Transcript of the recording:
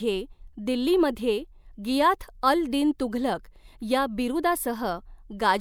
मध्ये दिल्लीमध्ये गियाथ अल दीन तुघलक या बिरुदासह गाजी